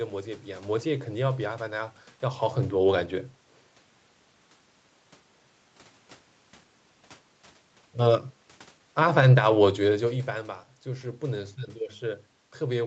跟魔戒比啊，魔戒肯定要比阿凡达要好很多，我感觉。呃，阿凡达我觉得就一般吧，就是不能算作是特别